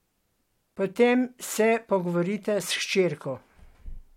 Potem se pogovorita s hčerko.